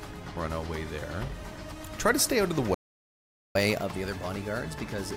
Run way there. Try to stay out of the way of the other bodyguards because